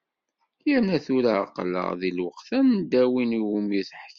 Yerna tura aql-aɣ deg lweqt anda win i wumi teḥkiḍ